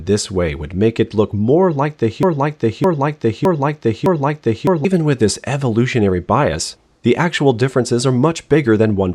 this way would make it look more like the human even with this evolutionary bias, the actual differences are much bigger than